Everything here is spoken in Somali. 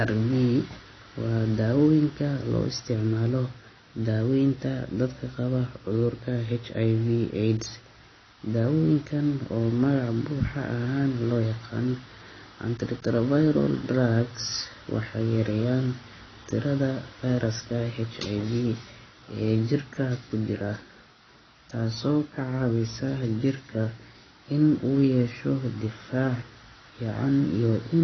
Arv waa daawoyinka loo isticmaalo daaweynta dadka qabo cudurka HIv/AUDS, daawoyinkan oo magaca buuxo ahan loo yaqaano antiretroviral drugs waxay yareeyan tirada feyrasska Hiv ee jirka kujiraa taaso ka caawisa jirka in uu yeesho difaac fican iyo in